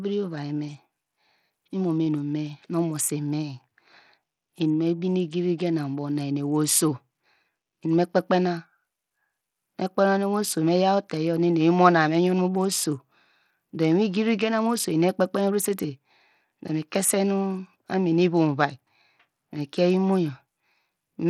bri ovai me, imome nu me omosime, enimebine igiri gene mu bo nuyeneye oso eni me kpe- kpena, me kpri onuyan ewei oso, me yaw teyo nu eni eyi monayo meyon bo oso eni ekpe, kpen vrisete do mikese nu amin ovu ovai mekie imuyo,